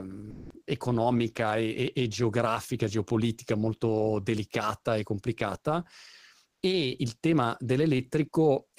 economica e, e, e, geografica, geopolitica molto delicata e complicata e il tema dell'elettrico